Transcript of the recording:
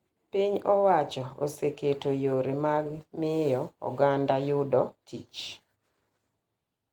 Piny owacho oseketo yore mag miyo oganda yudo tich.